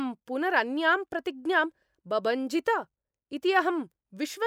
पुनरन्यां प्रतिज्ञां बभञ्जिथ इति अहं